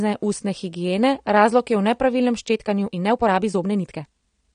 ustne higiene, razlog je v nepravilnem ščetkanju in neuporabi zobne nitke.